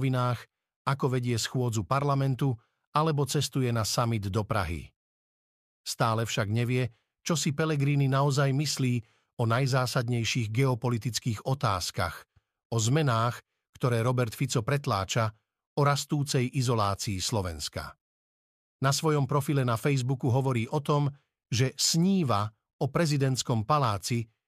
novinách, ako vedie schôdzu parlamentu alebo cestuje na summit do Prahy. Stále však nevie, čo si Pelegrini naozaj myslí o najzásadnejších geopolitických otázkach, o zmenách, ktoré Robert Fico pretláča, o rastúcej izolácii Slovenska. Na svojom profile na Facebooku hovorí o tom, že sníva o prezidentskom paláci,